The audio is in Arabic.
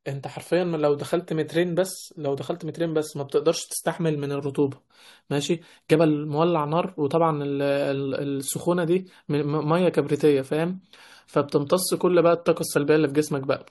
انت حرفيا ما- لو دخلت مترين بس لو دخلت مترين بس ما بتقدرش تستحمل من الرطوبة ماشي جبل مولع نار وطبعا ال... ال- السخونة دي م- م- مية كبريتية فاهم فبتمتص كل بقى الطاقة السلبية اللي في جسمك بقى